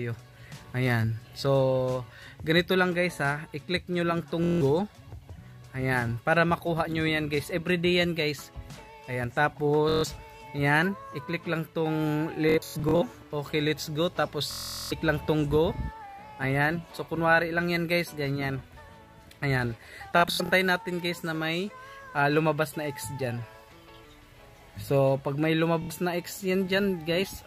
kayo. Ayan. So, ganito lang guys ha. I-click nyo lang tong go. Ayan. Para makuha nyo yan guys. Everyday yan guys. Ayan. Tapos, ayan. I-click lang tong let's go. Okay, let's go. Tapos, click lang tong go. Ayan. So, kunwari lang yan guys. Ganyan. Ayan. Tapos, antayin natin guys na may uh, lumabas na X dyan. So, pag may lumabas na X yan dyan guys.